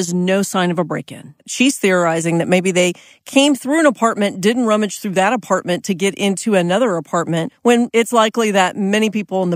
is no sign of a break in. She's theorizing that maybe they came through an apartment, didn't rummage through that apartment to get into another apartment, when it's likely that many people in the